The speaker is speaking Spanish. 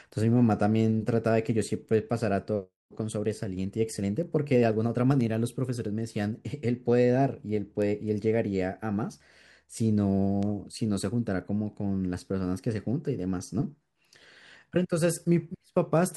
Entonces mi mamá también trataba de que yo siempre pasara todo con sobresaliente y excelente, porque de alguna otra manera los profesores me decían, "E- él puede dar y él puede, y él llegaría a más si no, si no se juntara como con las personas que se junta y demás, ¿no? Pero entonces mi- mis papás